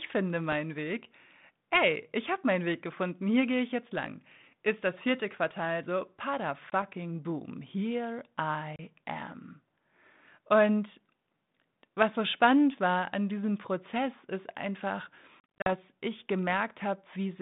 finde meinen Weg. Ey, ich habe meinen Weg gefunden, hier gehe ich jetzt lang. Ist das vierte Quartal so, pada fucking boom, here I am. Und was so spannend war an diesem Prozess ist einfach, dass ich gemerkt habe, wie